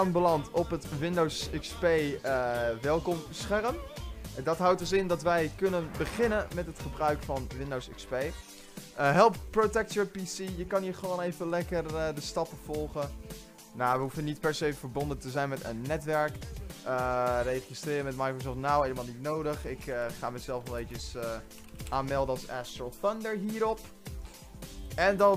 aanbeland op het Windows XP uh, eh, welkom scherm. dat houdt dus in dat wij kunnen beginnen met het gebruik van Windows XP. Eh, help protect your PC. Je kan hier gewoon even lekker de stappen volgen. Nou, we hoeven niet per se verbonden te zijn met een netwerk. Uh, registreren met Microsoft Nou helemaal niet nodig. Ik eh, ga mezelf nog eventjes eh, aanmelden als Astral Thunder hierop. En dan